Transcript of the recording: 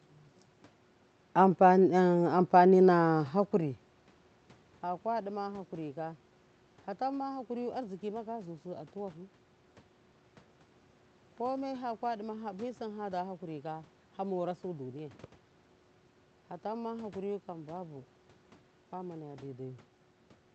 Ampan ampami na hakuri haka duma hakuri ka fatamma hakuriyu arziki maga zuza tuwafu kome faka duma fi sum fada hakurika famorasu duniya fatanma hakuriyu kam babu fama naya dai dayu